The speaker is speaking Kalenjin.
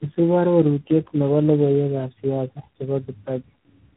isip ororutyet nepo logoiwekab siasa chebo kibaki